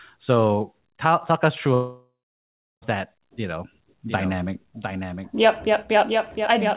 So talk us through that, you know, dynamic? Yep, yep, yep. I do